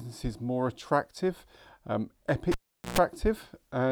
businesses more attractive, um, epically attractive. And